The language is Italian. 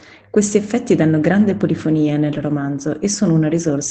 Questi effetti danno grande polifonia nel romanzo e sono una risorsa